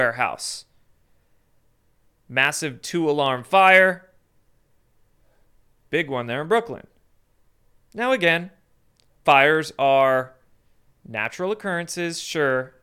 warehouse. Massive two alarm fire. Big one there in Brooklyn. Now, again, fires are natural occurrences, sure.